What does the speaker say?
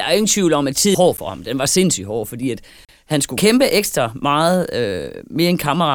er ingen tvivl om, at tiden hård for ham. Den var sindssygt hård, fordi at han skulle kæmpe ekstra meget øh, mere end kammeraterne,